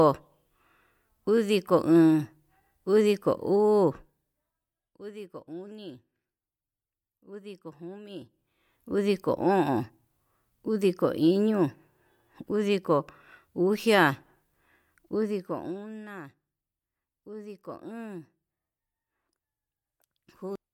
udiko oon, udiko uu, udiko oni, udiko jomi, udiko o'on, udiko iño, udiko uxea udiko una, udiko o'on, ju.